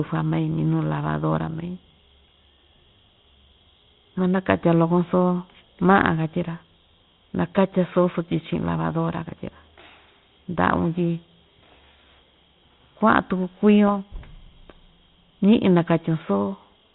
mai minu lavadora mai manakatya lokon soo ma'a katyi‑ra nakatya soo sotyi chi'in lavadora katyi‑ra nda'vun tyi kua'an tuku kuiyon ñi'i nakatyon soo